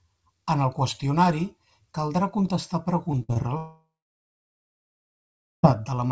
En el qüestionari caldrà contestar preguntes totalitat de la